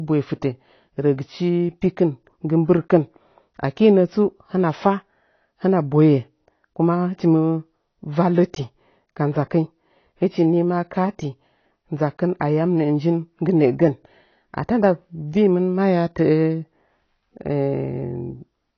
boye fitə rəgichi pikɨn nggɨ mbɨrkɨn aki nətsu hɨna fa hɨna boye kuma hɨchimɨ valleti ka nzakɨn uɨchini ma kakati nzakɨn ayam nəə njin nggɨ nəəgən atanda vɨmɨn maya tə'ə